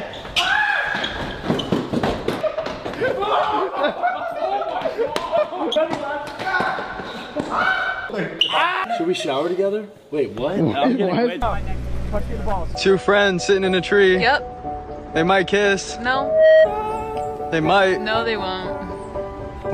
Should we shower together? Wait, what? what? Two friends sitting in a tree. Yep. They might kiss. No. They might. No, they won't. Why